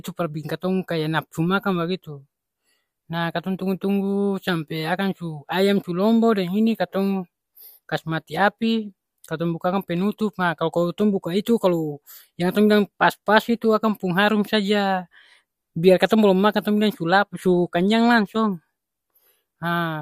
Itu par biking katong kaya napsu makang bagitu. Nah katong tunggu-tunggu sampe akang su, ayam su lombo deng ini, katong kas mati api, katong buka akang penutup, ha kal kalo katong buka itu kalo yang katong bilang pas-pas itu akang pung harum saja biar katong blom makang katong bilang su lap su kanyang langsung. Ha